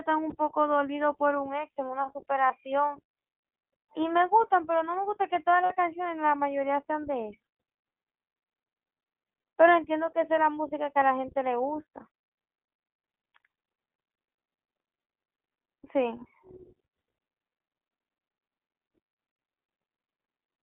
están un poco dolidos por un ex en una superación. Y me gustan, pero no me gusta que todas las canciones, la mayoría sean de eso. Pero entiendo que esa es la música que a la gente le gusta. Sí.